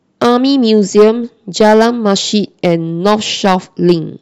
Army Museum Jalan Masjid and Northshore Link